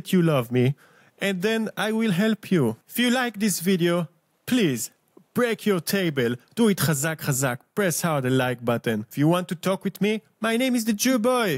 you love me, and then I will help you. If you like this video, please break your table, do it chazak chazak, press hard the like button. If you want to talk with me, my name is the Jew Boy.